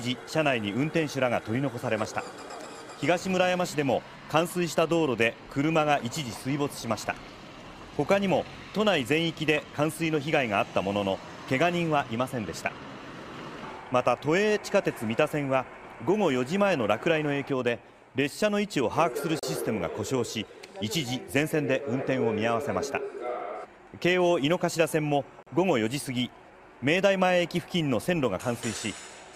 時車内に運転手らが取り残されました東村山市でも冠水した道路で車が一時水没しました他にも都内全域で冠水の被害があったもののけが人はいませんでしたまた都営地下鉄三田線は午後4時前の落雷の影響で列車の位置を把握するシステムが故障し一時全線で運転を見合わせました京王井の頭線も午後4時過ぎ明大前駅付近の線路が冠水し